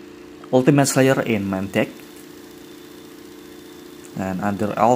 Ultimate Slayer in main deck. And under L